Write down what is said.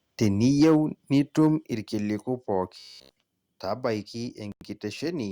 teneyieu nitum irkiliku pookin taabaiki enkitesheni